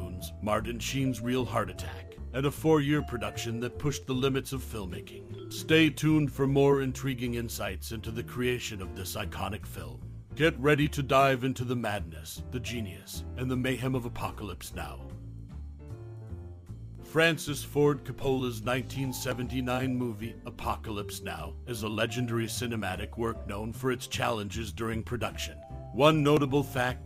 Martin Sheen's real heart attack, and a four year production that pushed the limits of filmmaking. Stay tuned for more intriguing insights into the creation of this iconic film. Get ready to dive into the madness, the genius, and the mayhem of Apocalypse Now. Francis Ford Coppola's 1979 movie Apocalypse Now is a legendary cinematic work known for its challenges during production. One notable fact